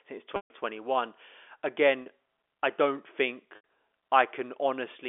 since 2021, again, I don't think I can honestly